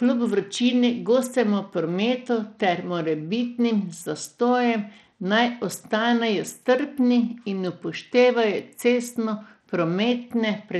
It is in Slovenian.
Kljub vročini, gostemu prometu ter morebitnim zastojem naj ostanejo strpni in upoštevajo cestnoprometne